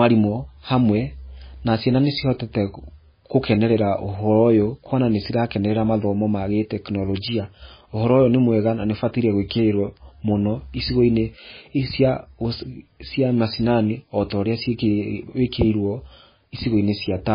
mwarimũ hamwe na ciana nĩ cihotete gũkenerera ũhoro ũyũ kuona nĩ cirakenerera mathomo ma gĩtekinoronjia. Ũhoro ũyũ nĩ mwega na nĩ ũbataire gwĩkĩrĩrwo mũno icigo-inĩ cia macinani, o ta ũrĩa wĩkĩrĩirwo icigo-inĩ cia